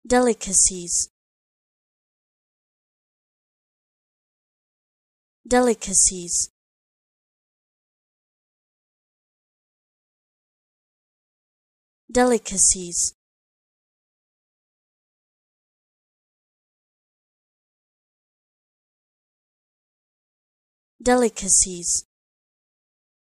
delicacies delicacies delicacies delicacies